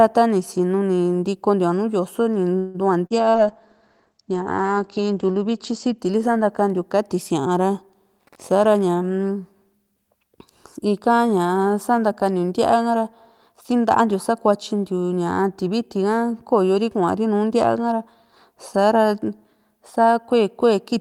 tani sinu ni ntokontiu ña nùù yosó ni ntua ntía ra ñaa kiintiu luvityi siti li santakantiu ka tisia´a ra sa´ra ñaa-m ika ña santakantiu ntíaka ra si ntantiu sakuatyintiu ña tiviti a koyori kuari nùù ntía´ra sa´ra sa kue kue